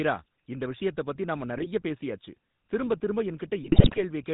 மீரா! இந்த விஷயத்தை பத்தி நாம நிறைய பேசியாச்சு. திரும்பத் திரும்ப என்கிட்ட இதே கேள்விய